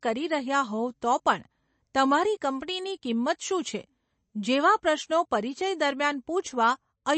કરી રહ્યા હોવ તો પણ, 'તમારી કંપનીની કિંમત શું છે?' જેવા પ્રશ્નો પરિચય દરમિયાન પૂછવા